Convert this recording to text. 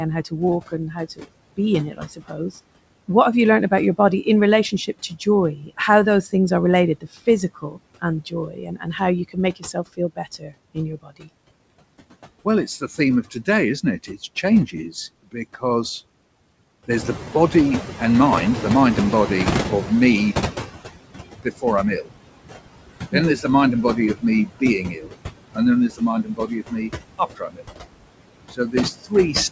how to walk and how to be in it, I suppose. What have you learned about your body in relationship to joy? How those things are related, the physical and joy, and, and how you can make yourself feel better in your body? Well, it's the theme of today, isn't it? It changes because there's the body and mind, the mind and body of me before I'm ill. Then hmm. there's the mind and body of me being ill. And then there's the mind and body of me after I'm ill. So there's three states